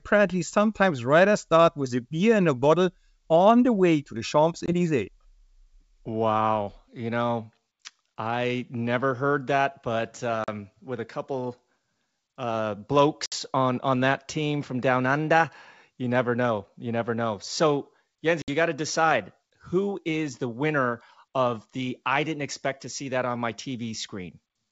apparently sometimes riders start with a beer in a bottle on the way to the Champs Elysees. Wow. You know, I never heard that, but um, with a couple uh, blokes on on that team from down under, you never know. You never know. So, Jensie, you got to decide who is the winner of the I didn't expect to see that on my TV screen